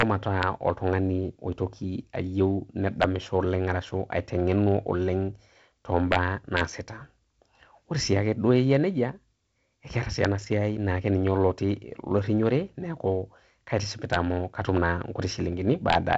mataa oltungani oitoki ayieu neitoki adamisho oleng arashu neitengenuo oleng too mbaa naasita. ore sii duo ake eyia nejia keeta naa si ena siai nake olorinyore neeku kaitishipita amu aktum naa nkuti shilinkini